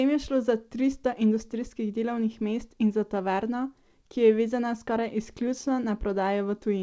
tem je šlo za tristo industrijskih delovnih mest in za tovarno, ki je vezana skoraj izključno na prodajo v